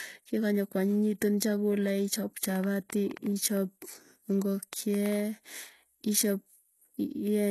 kwanyinyitu chakula ichop chapati ichop ingok`yet